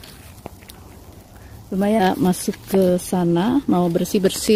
lumayan bisa masuk ke sana mau bersih-bersih